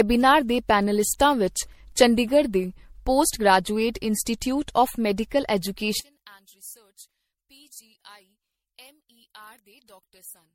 Webinar ਦੇ ਪੈਨਲਿਸਟਾਂ ਵਿੱਚ ਚੰਡੀਗੜ੍ਹ ਦੇ post graduate institute of medical education and research PGIMER ਦੇ ਡਾ. ਸਨ।